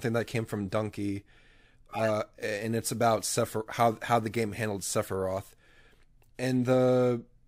that came from Dunkey, uh, and it's about Sephiroth, how how the game handled Sephiroth, and the